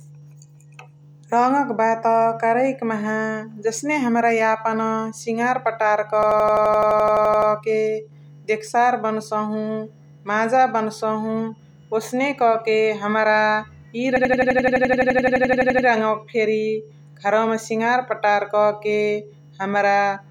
रङक बात करइ कि माहा जसने हमरा यापन सिङार पतार कके देगसार बनसाहु, माजा बनसाहु । ओसने कके हमरा इ रङवक फेरी घरवमा सिङार पतार कके हमरा